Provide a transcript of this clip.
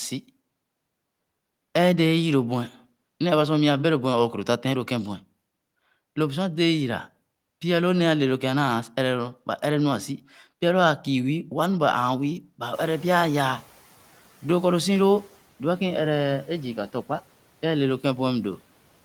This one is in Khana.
asi. Eedẽẽ eyu lõ bueh. Nee aba sar mia be lo bueh or korotã teen lo kẽ bueh. Lõp sur dĩẽ yira, pya lo néé é adẽ ló kẽa nna. ere, ba ere nua asi, pya lɔ̃ aa kü wü, wa mu ba aan wü ba ene pya a’yaa, dõõ kɔ lo si loo, doba ken é i ere aba zii ka lõkpa é rale lo kebuch m’do,